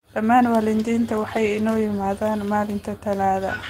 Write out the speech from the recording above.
Dhammaan waalidiinta waa inay yimaadaan malinka taladaa.